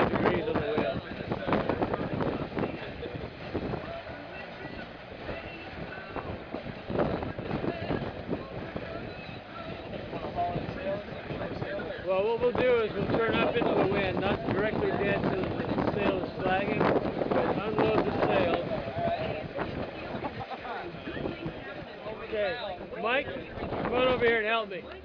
degrees on the way up. Well, what we'll do is we'll turn up into the wind, not directly dead the sail is flagging, but unload the sail. Okay, Mike, come on over here and help me